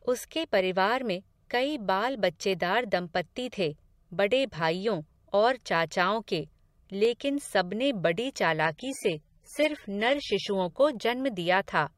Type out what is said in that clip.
उसके परिवार में, कई बाल बच्चेदार दम्पत्ति थे, बडे भाइयों, और चाचाओं के, लेकिन सबने बडी चालाकी से, सिर्फ़ नर शिशुओं को जन्म दिया था